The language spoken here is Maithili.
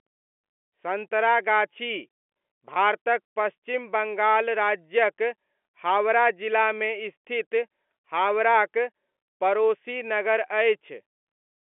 सन्तरागाछी, भारतक पश्चिम बङ्गाल राज्यक हावड़ा जिलामे स्थित हावड़ाक, पड़ोसी नगर अछि।